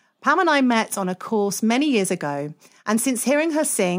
Pam and I met on a course many years ago, and since hearing her sing